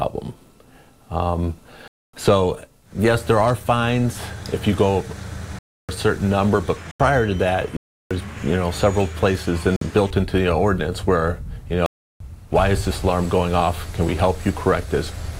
problem. Um, so, yes, there are fines if you go a certain number, but prior to that, there's, you know, several places and built into the ordinance where, you know, why is this alarm going off? Can we help you correct this?